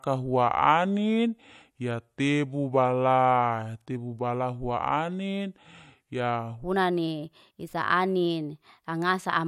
hua anin, ya tebu balaa. Tebu bala hua anin, ya huna ni isa anin hanga sa